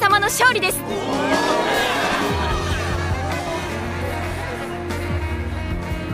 様の勝利です